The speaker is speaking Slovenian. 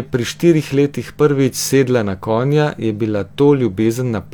pri štirih letih prvič sedla na konja, je bila to ljubezen na